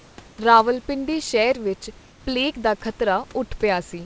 ਰਾਵਲਪਿੰਡੀ ਸ਼ਹਿਰ ਵਿਚ ਪਲੇਗ ਦਾ ਖਤਰਾ ਉੱਠ ਪਿਆ ਸੀ.